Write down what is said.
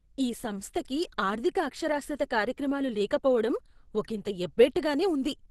ఈ సంస్థకి ఆర్థిక అక్షరాస్యత కార్యక్రమాలు లేకపోవడం ఒకింత ఎబ్బెట్టుగానే ఉంది.